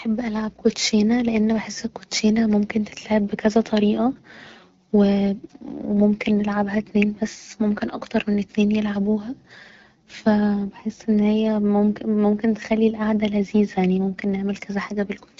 بحب العب كوتشينة لان بحس الكوتشينة ممكن تتلعب بكذا طريقة و وممكن نلعبها اتنين بس و ممكن اكتر من اتنين يلعبوها ف بحس ان هي ممكن تخلي القاعدة لذيذة يعني ممكن نعمل كذا حاجة بالكوتشينة